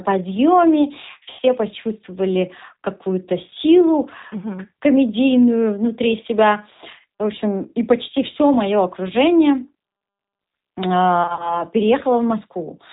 подъеме, все почувствовали какую-то силу угу. комедийную внутри себя. В общем, и почти все мое окружение а, переехала в Москву.